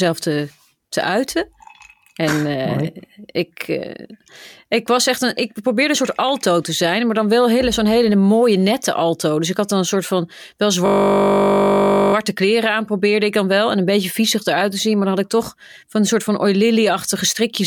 mezelf te, te uiten. En eh, ik, eh, ik was echt een. Ik probeerde een soort alto te zijn, maar dan wel hele, zo'n hele mooie nette alto. Dus ik had dan een soort van. Wel zwarte kleren aan, probeerde ik dan wel. En een beetje viezig eruit te zien, maar dan had ik toch van een soort van oilily-achtige strikjes